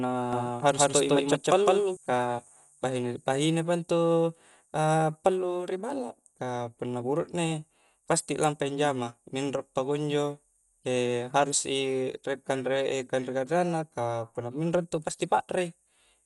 punna harus to i macca pallu ka bahine pa intu a pallu ri ballak, ka punna burukne pasti lampai anjama, minro pakunjo harus i riek kanre-kanreang na ka punna minri intu pasti pakrei,